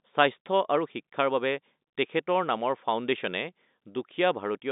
স্বাস্থ্য আৰু শিক্ষাৰ বাবে তেখেতৰ নামৰ ফাউণ্ডেশ্যনে দুখীয়া ভাৰতীয়